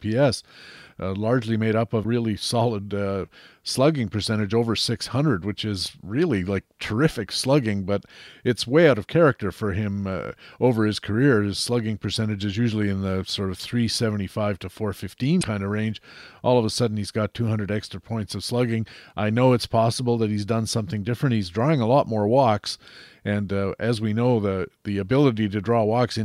OPS, uh, largely made up of really solid uh, slugging percentage over 600, which is really like terrific slugging, but it's way out of character for him uh, over his career. His slugging percentage is usually in the sort of 375 to 415 kind of range. All of a sudden, he's got 200 extra points of slugging. I know it's possible that he's done something different. He's drawing a lot more walks and uh, as we know, the the ability to draw walks